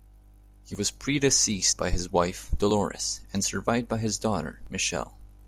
He was predeceased by his wife Dolores and survived by his daughter, Michele.